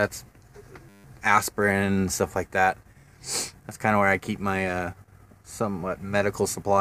that's aspirin and stuff like that. That's kind of where I keep my uh, somewhat medical supplies.